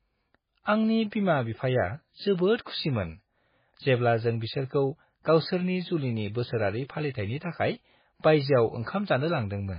आंनि बिमा-बिफाया जोबोद खुसिमोन, जेब्ला जों बिसोरखौ गावसोरनि जुलिनि बोसोरारि फालिथायनि थाखाय बायजोआव ओंखाम जानो लांदोंमोन।